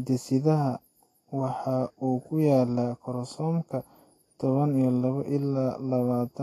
Hidde-sidaha waxa uu ku yaalaa koromosoomka toban iyo labo qla labatan